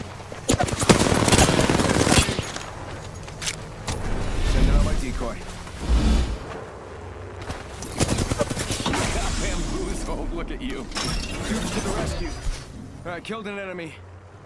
Killed an enemy.